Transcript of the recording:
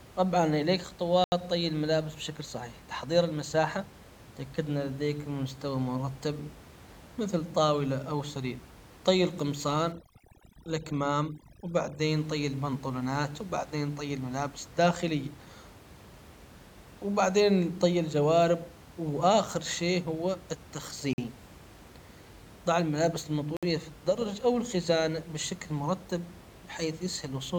طبعا اليك خطوات طي الملابس بشكل صحيح تحضير المساحة تأكد ان لديك مستوى مرتب مثل طاولة او سرير طي القمصان الأكمام وبعدين طي البنطلونات وبعدين طي الملابس الداخلية وبعدين طي الجوارب واخر شيء هو التخزين ضع الملابس المطوية في الدرج او الخزانه بشكل مرتب بحيث يسهل الوصول